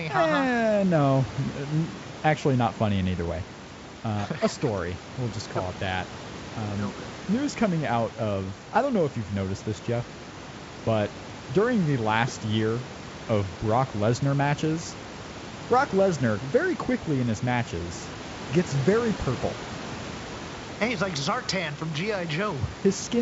Eh, no, n- actually, not funny in either way. Uh, a story, we'll just call it that. Um, it. News coming out of I don't know if you've noticed this, Jeff, but during the last year of Brock Lesnar matches, Brock Lesnar very quickly in his matches gets very purple. Hey, he's like Zartan from G.I. Joe. His skin